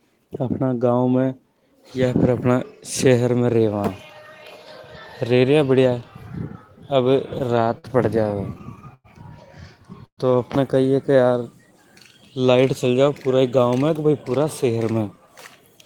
अपना गांव में या फेर अपना शहर में रेवा। र रिया बढ़िया तो लाइट चल जावे पूरा गांव में या शहर में।